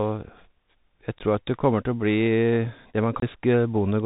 jeg tor at det kommer til å bli det man klassisk